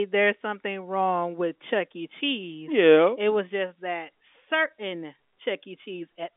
there's something wrong with Chuck E. Cheese. Yeah, it was just that certain Chuck E. Cheese at